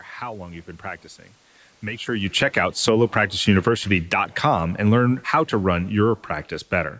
how long you've been practicing. Make sure you check out solopracticeuniversity.com and learn how to run your practice better.